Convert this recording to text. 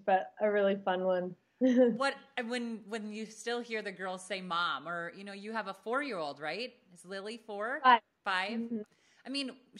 but a really fun one. what when when you still hear the girls say mom or you know you have a four year old right is lily four? five, five? Mm-hmm I mean,